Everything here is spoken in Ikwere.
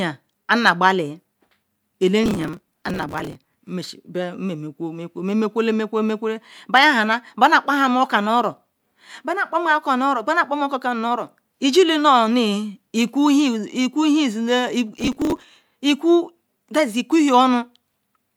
na kbali menkwela ba ya hanna bang? kpahan oka ni oro igiden onu i kwn hall on